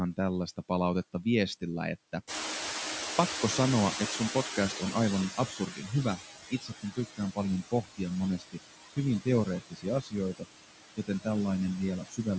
ihan tällaista palautetta viestillä, että pakko sanoa, että sun podcast on aivan absurdin hyvä – Itsekin tykkään paljon pohtia monesti hyvin teoreettisia asioita, joten tällainen vielä syvällisempi